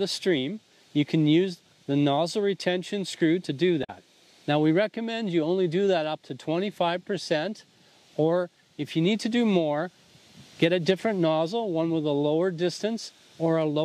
the stream, you can use the nozzle retention screw to do that. Now we recommend you only do that up to 25%, or if you need to do more, get a different nozzle, one with a lower distance or a low